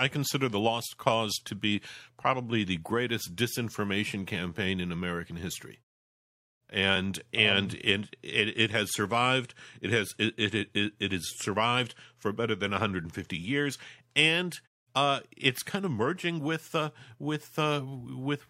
I consider the Lost Cause to be probably the greatest disinformation campaign in American history and and um, and it, it has survived. It has it it it, it has survived for better than 150 years, and uh, it's kind of merging with uh, with uh, with